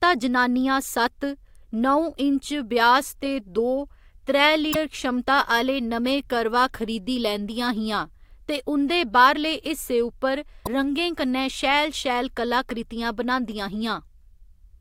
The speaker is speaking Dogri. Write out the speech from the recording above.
जनानियां सत्त, नौ इंच व्यास ते दो, त्रै लीटर क्षमता आह्‌ले नमें करवा खरीदी लैंदियां हियां ते उं'दे बाह्‌रले हिस्से उप्पर रंगें कन्नै शैल शैल कलाकृतियां बनांदियां हियां।